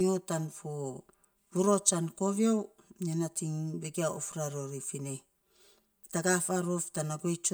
tan fo vurots an kovio, nyo nating vegiau of rarori finei, tagaa faarof tana guei